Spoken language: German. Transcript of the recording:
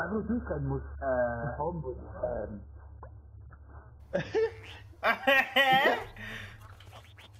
einfach nur durchrennen muss. Äh. Und muss. Ähm.